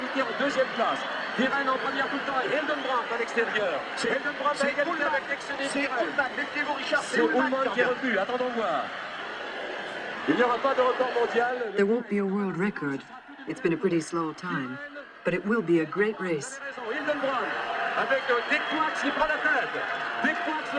égalité en deuxième place. Viren en première tout le temps et Hildenbrand à l'extérieur. C'est Hildenbrand à égalité avec Texel et Viren. C'est Ullman, mettez-vous Richard, c'est Ullman qui est revenu. Attendons voir. Il n'y aura pas de record mondial. There won't be a world record. It's been a pretty slow time, but it will be a great race. Avec Dick Quacks qui prend la tête. Dick Quacks, le